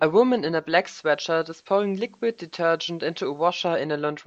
A woman in a black sweatshirt is pouring liquid detergent into a washer in a